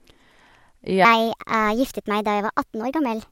Jeg giftet meg da jeg var atten år gammel.